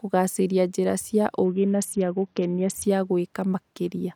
gũcaria njĩra cia ũũgĩ na cia gũkenia cia gwĩka makĩria,